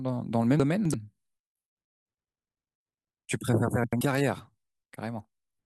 dans dans le même domaine? Tu préfères faire une carrière, carrément.